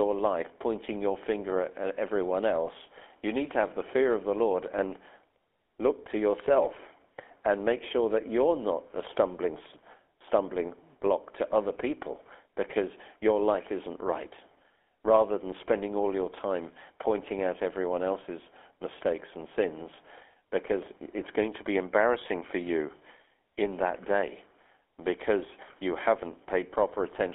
your life pointing your finger at everyone else. You need to have the fear of the Lord and look to yourself and make sure that you're not a stumbling, stumbling block to other people because your life isn't right, rather than spending all your time pointing out everyone else's mistakes and sins because it's going to be embarrassing for you in that day because you haven't paid proper attention